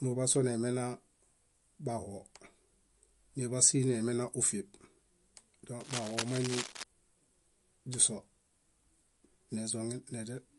muḃasoniemena baɦoo niḃasineemena ófieb baɦomoni źiso nezoŋen nedial